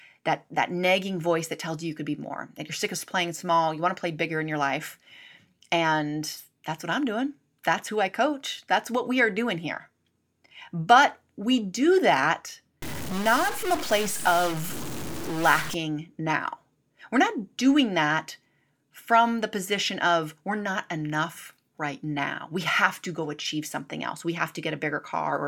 that that nagging voice that tells you you could be more, that you're sick of playing small, you want to play bigger in your life. And that's what I'm doing. That's who I coach. That's what we are doing here. But we do that not from a place of lacking now. We're not doing that from the position of we're not enough right now. We have to go achieve something else. We have to get a bigger car or